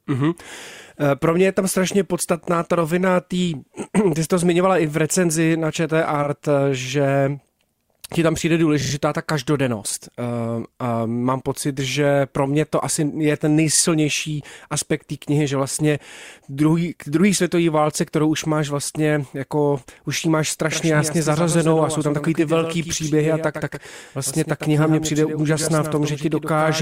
mm Pro mě je tam strašně podstatná ta rovina tý, ty jsi to zmiňovala i v recenzi na ČT Art, že ti tam přijde důležitá ta každodennost. uh, mám pocit, že pro mě to asi je ten nejsilnější aspekt té knihy, že vlastně druhý, k druhý světový válce, kterou už máš vlastně jako, už ji máš strašně jasně zařazenou a jsou tam takový ty velký příběhy a tak, tak vlastně ta kniha mě přijde úžasná v tom, že ti dokáže